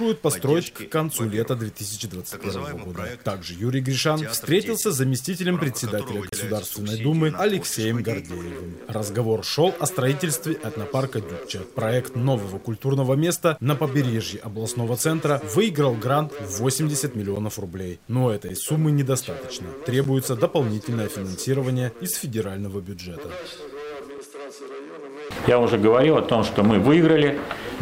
построить к концу лета 2021 года. Также Юрий Гришан встретился с заместителем председателя Государственной Думы Алексеем Гордеевым. Разговор шел о строительстве этнопарка Дюбча. Проект нового культурного мира место на побережье областного центра выиграл грант в 80 миллионов рублей. Но этой суммы недостаточно. Требуется дополнительное финансирование из федерального бюджета. Я уже говорил о том, что мы выиграли